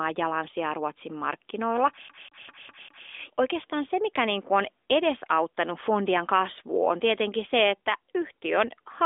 jalansijaa Ruotsin markkinoilla. Oikeastaan se, mikä niin kuin on edesauttanut fondian kasvua, on tietenkin se, että yhtiön